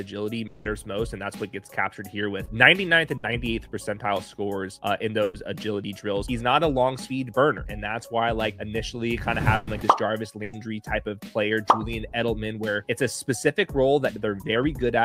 agility matters most. And that's what gets captured here with 99th and 98th percentile scores uh, in those agility drills. He's not a long speed burner. And that's why, like, initially kind of having like this Jarvis Landry type of player, Julian Edelman, where it's a specific role that they're very good at